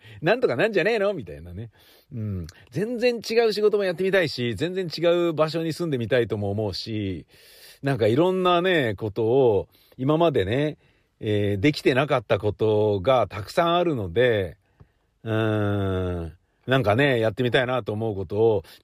なんとかなんじゃねえのみたいなね。うん。全然違う仕事もやってみたいし、全然違う場所に住んでみたいとも思うし、なんかいろんなね、ことを、今までね、えー、できてなかったことがたくさんあるので、うーん、なんかね、やってみたいなと思うことを、